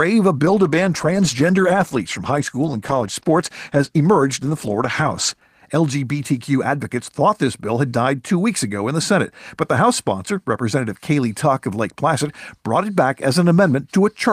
grave, a bill to ban transgender athletes from high school and college sports has emerged in the Florida House. LGBTQ advocates thought this bill had died two weeks ago in the Senate, but the House sponsor, Representative Kaylee Tuck of Lake Placid, brought it back as an amendment to a charter